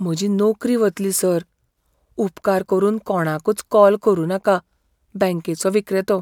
म्हजी नोकरी वतली, सर . उपकार करून कोणाकूच कॉल करुनाका बँकेंचो विक्रेतो